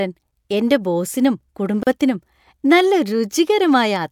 എന്‍റെ ബോസിനും കുടുംബത്തിനും നല്ല രുചികരമായ